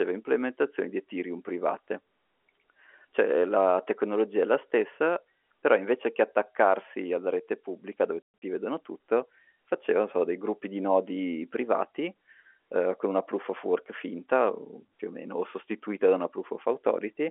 implementazioni di Ethereum private. Cioè la tecnologia è la stessa, però invece che attaccarsi alla rete pubblica dove tutti vedono tutto, facevano so, dei gruppi di nodi privati eh, con una proof of work finta, più o meno, o sostituita da una proof of authority,